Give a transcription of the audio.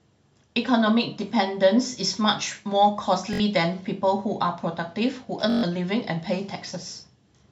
economic dependence is much more costly than people who are productive who earn a living and pay taxes